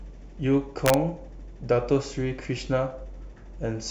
EU Kong Dato Sri Krishna and